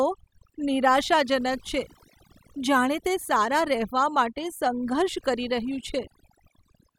નિરાશાજનક છે, જાણે તે સારા રહેવા માટે સંઘર્ષ કરી રહ્યું છે.